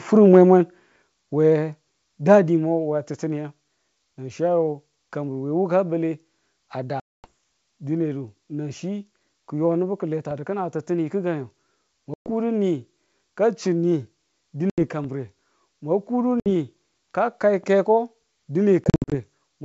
fur mwe mwe we dadi mo we ti̱ttinite nan chi ayo kamburu a wuka bale, a dabu dinedu na chi ki yo nubu ki letadi̱kin a tatinitu a gi̱gange. mwa kudu ni, ka chi ni dine kambure mwa kudu ni ka kai keko dine kambure.